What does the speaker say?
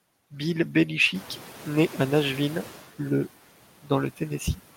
Bill Belichick naît à Nashville le dans le Tennessee.